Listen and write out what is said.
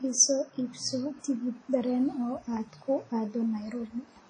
I soo iibso tigidh tareen oo aad ku aado nairobi